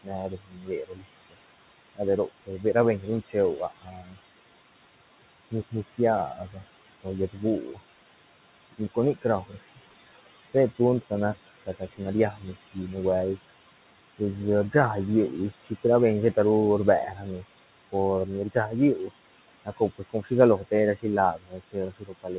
nebeñne re ro lisbeñ lla de roc rabeñ ruñ cheu ni- ni siab o llët gú con nic raurashi ste puntga nac china riab nicií nubuelt pues rcha lliú ish chic rabeñ sheta ru rbé ra neep por ni rcha lliú lla cor com shisalo teirashi ladga cherashi ro palenk